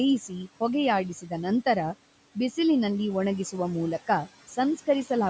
ಬೇಯಿಸಿ ಹೊಗೆಯಾಡಿಸಿದ ನಂತರ ಬಿಸಿಲಿನಲ್ಲಿ ಒಣಗಿಸುವ ಮೂಲಕ ಸಂಸ್ಕರಿಸಲಾಗುತ್ತದೆ.